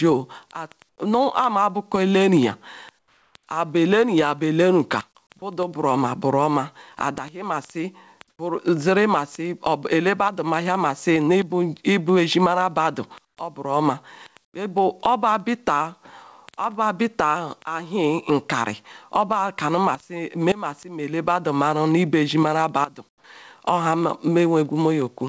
nlerinya bah bu eleruka budu boro-oma boro-oma ayindahemali buru ziri masi badu oburo-oma obu nkiri masi nu ele badu nmaru nu ebu ezimara badu ohamewegwu meh jor okwu.